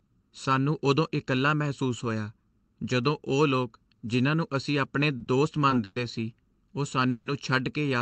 ਸਾਨੂੰ ਉਦੋਂ ਇਕੱਲਾ ਮਹਿਸੂਸ ਹੋਇਆ ਜਦੋਂ ਉਹ ਲੋਕ ਜਿਨ੍ਹਾਂ ਨੂੰ ਅਸੀਂ ਆਪਣੇ ਦੋਸਤ ਮੰਨਦੇ ਸੀ ਉਹ ਸਾਨੂੰ ਛੱਡ ਕੇ